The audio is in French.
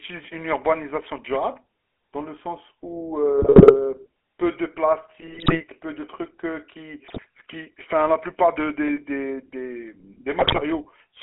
utilise une urbanisation durable, dans le sens où euh, peu de plastique, peu de trucs euh, qui, qui, enfin, la plupart de- des des- des- des matériaux sont